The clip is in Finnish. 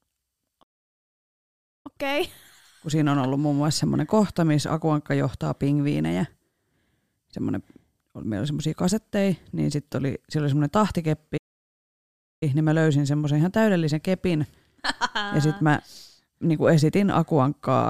Okei. Okay. Kun siinä on ollut muun muassa semmoinen kohta, missä Akuankka johtaa pingviinejä. Semmoinen, meillä oli semmoisia kasetteja, niin sitten oli, siellä oli semmoinen tahtikeppi, niin mä löysin semmoisen ihan täydellisen kepin. ja sitten mä niin kuin esitin Akuankkaa,